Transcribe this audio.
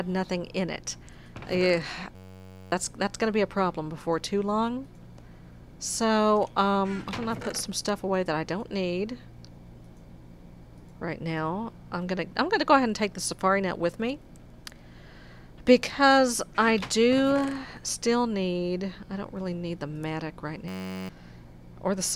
nothing in it. Uh, that's that's going to be a problem before too long. So, um, am gonna put some stuff away that I don't need? right now. I'm gonna I'm gonna go ahead and take the safari net with me because I do still need I don't really need the mattock right now or the